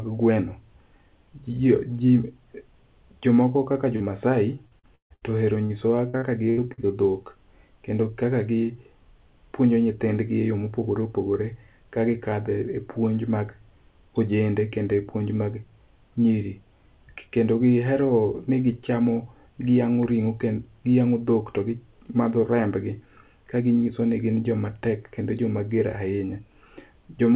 gweno. Jomoko kaka jo Maasai to ohero nyiso wa kaka gihero pidho dhok kendo kaka gi puonjo nyithind gi e yo mopogore opogore ka gikadhe e puonj mag ojende kendo e puonj mag nyiri. Kendo gihero ni gichamo giyang'o ring'o giyang'o dhok to gimadho rembgi ka gi nyiso ni gin jomatek kendo joma ger ahinya.